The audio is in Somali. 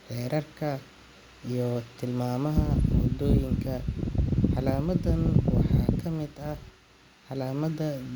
xeerarka iyo tilmaamaha wadooyinka. Calamadan waxaa ka mid ah calamada